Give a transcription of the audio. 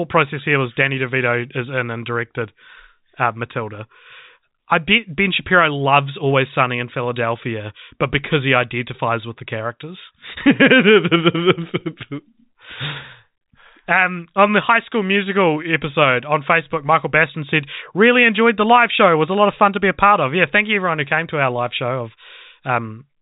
process here was Danny DeVito is in and directed uh, Matilda. I bet Ben Shapiro loves Always Sunny in Philadelphia, but because he identifies with the characters. um, on the High School Musical episode on Facebook, Michael Baston said, "Really enjoyed the live show. It was a lot of fun to be a part of. Yeah, thank you everyone who came to our live show of um,